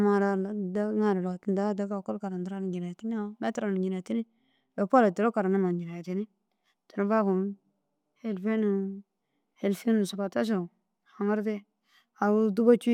amma ara iŋa ara tinta deki ekol karantira na ncinetini metira na ncinetini ekolu ai duro karanima na ncinetini. Tani alifên sabatašuru jenir de